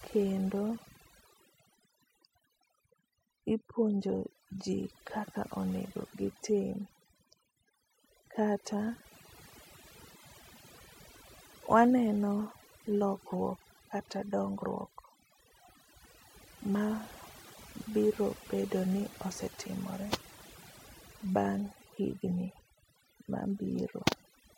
kendo ipuonjo ji kaka onego gitim kata waneno lokruok kata dongruok ma biro bedo ni osetimore bang' higni mabiro.